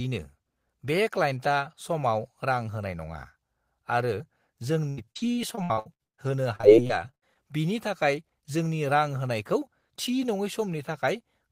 बे क्लाइन्टआ समाव रां होनाय नङा आरो जोंनि थि समाव होनो हायैआ बिनि थाखाय जोंनि रां होनायखौ थि-नङै समनि थाखाय